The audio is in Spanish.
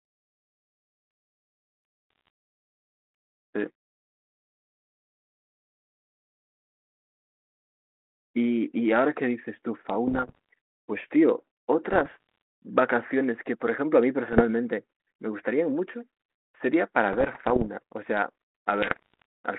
sí. Y, y ahora que dices tú, fauna. Pues tío, otras vacaciones que, por ejemplo, a mí personalmente me gustarían mucho sería para ver fauna. O sea, a ver, al